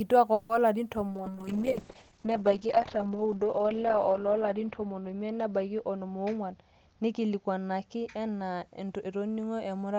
inkutuaak oolarin tomon oimiet nebaiki artam ooudo olewa loolarin tomon oimiet nebaiki onom oong'wan neikilikuanuaki enaa etoning'o emuratare